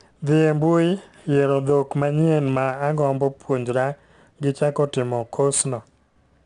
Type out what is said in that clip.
Dhi e mbui, yiero dhok manyien ma agombo puonjra gi chako timo kos no